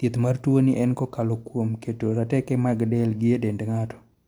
Thieth mar tuo ni en kokalo kuom keto rateke mag del gi e dend ng'ato.